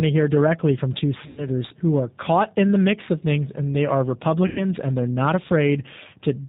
to hear directly from two senators who are caught in the mix of things and they are Republicans and they're not afraid to